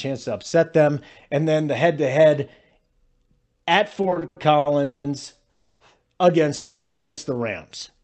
chance to upset them, and then the head-to-head at Fort Collins against the Rams.